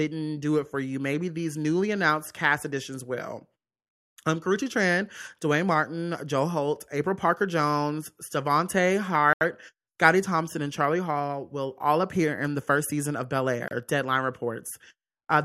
didn't do it for you, maybe these newly announced cast additions will. Um, Karrueche Tran, Duane Martin, Joe Holt, April Parker Jones, Savante Hart, Scotty Thompson, and Charlie Hall will all appear in the first season of Bel Air, Deadline reports. Uh,